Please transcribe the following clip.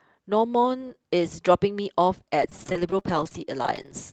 Normand is dropping me off at Cerebral Palsy Alliance